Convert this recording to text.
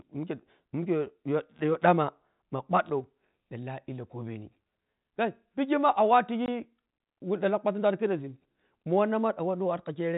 mie, mike yo ɗama ma kwaɗɗou ɗan la illa kobeni kai pike ma awatuyin ɗan la kwattin watu kedensin ma wanna ma ɗan watu ka kereni